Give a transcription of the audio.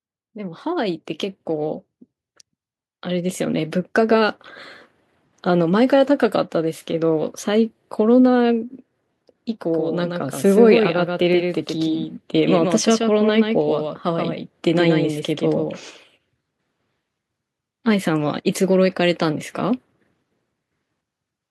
でも、ハワイって結構、あれですよね、物価が、あの、前から高かったですけど、最、コロナ以降、なんかすごい上がってるって聞いて、まあ、私はコロナ以降はハワイ行ってないんですけど、愛さんはいつ頃行かれたんですか